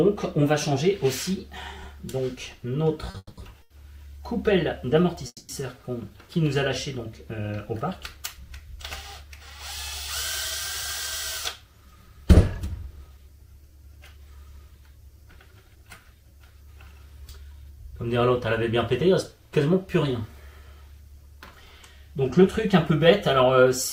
donc, on va changer aussi donc, notre coupelle d'amortisseur qui nous a lâché donc, au parc. Comme dire l'autre, elle avait bien pété, il reste quasiment plus rien. Donc le truc un peu bête, alors euh, si